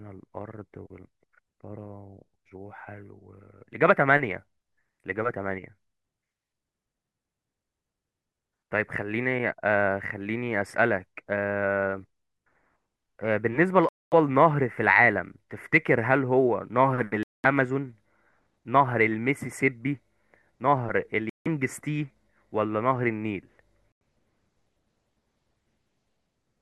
الأرض والمشتري وزحل و... الإجابة تمانية الإجابة تمانية طيب خليني آه خليني أسألك آه آه بالنسبة لأطول نهر في العالم تفتكر هل هو نهر الأمازون نهر الميسيسيبي نهر اليانجستي ولا نهر النيل